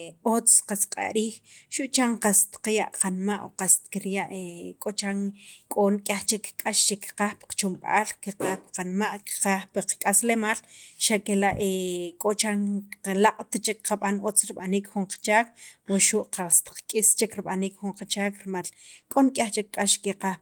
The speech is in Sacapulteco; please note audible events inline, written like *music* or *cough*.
*hesitation* otz qas q'a' riij, xu' chan qast qaya' qanma', qast qaya' *hesitation* k'o chiran k'o nik'yaj chek k'ax kiqaj pi qachomb'al *noise* kiqaj pi qanma', kiqaj pi qak'aslemaal xa' kela' *hesitation* k'o chiran laaq't chek qab'an otz rib'aniik jun qachaak, wuxu' qast qak'is chek rib'aniik jun qachaak rimal k'o nik0yaj chek k'ax keqaj